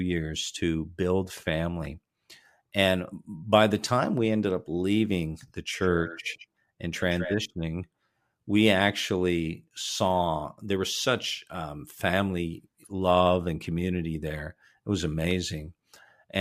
years to build family. And by the time we ended up leaving the church and transitioning, we actually saw there was such um, family love and community there. It was amazing.